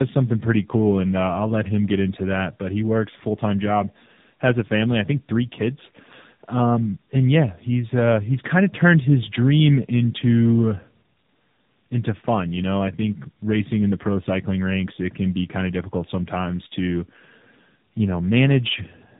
does something pretty cool, and uh, I'll let him get into that. But he works full time job, has a family. I think three kids. Um, and yeah, he's uh, he's kind of turned his dream into into fun. You know, I think racing in the pro cycling ranks it can be kind of difficult sometimes to you know manage